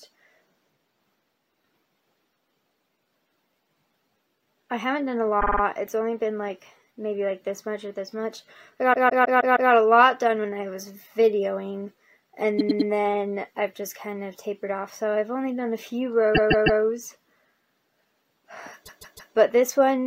I haven't done a lot. It's only been like maybe like this much or this much. I got a lot done when I was videoing and then I've just kind of tapered off. So I've only done a few rows, but this one